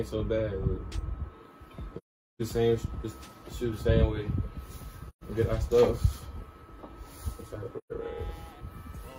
so bad, but the same, shoe the same way. We get our stuff.